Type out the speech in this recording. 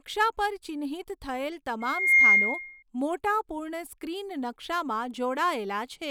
નકશા પર ચિહ્નિત થયેલ તમામ સ્થાનો મોટા પૂર્ણ સ્ક્રીન નકશામાં જોડાયેલા છે.